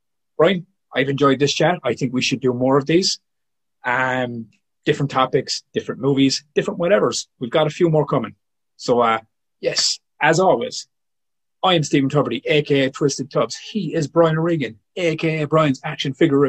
Brian, I've enjoyed this chat. I think we should do more of these. Um, different topics, different movies, different whatevers. We've got a few more coming. So, uh, yes, as always, I am Stephen Tubridy, aka TwistedTubz. He is Brian O'Regan, aka Brian's Action Figure